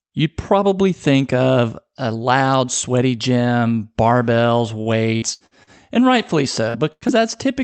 you'd probably think of a loud, sweaty gym, barbells, weights, and rightfully so, because that's typically